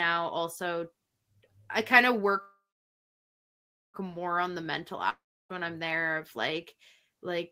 now also I kind of work more on the mental when I'm there of like like